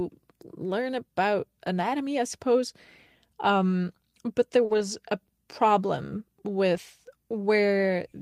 learn about anatomy, I suppose. Um, but there was a problem with where